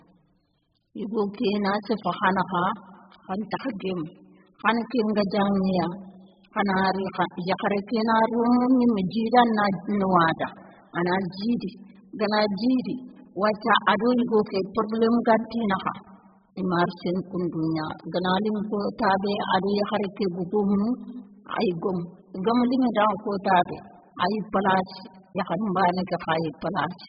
Yigo ké na séfe kha nakha, kha ntakha guéme, khane ké ngadianŋé ya. Kha na ri yakharé ké na rémou gnime djida na nowo a da, a na djidi. Ga na djidi, wathia ado yigo ké problème ga nti nakha, i marséne koundou nia. Ga na liŋe kota bé a do yakharé ga gomou, i gome, guéme liŋe danŋe kota bé, a yi palaci yakhari mbané ké kha yi palaci.